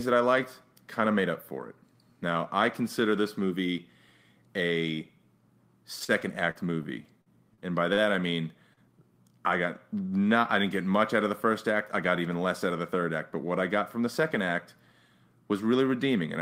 that I liked kind of made up for it. Now, I consider this movie a second act movie. And by that I mean I got not I didn't get much out of the first act. I got even less out of the third act, but what I got from the second act was really redeeming and